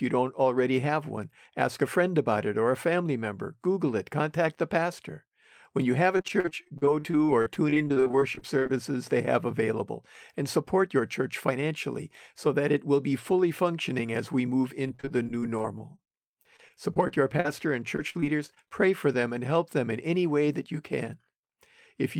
you don't already have one. Ask a friend about it or a family member. Google it. Contact the pastor. When you have a church, go to or tune into the worship services they have available and support your church financially so that it will be fully functioning as we move into the new normal. Support your pastor and church leaders, pray for them, and help them in any way that you can. If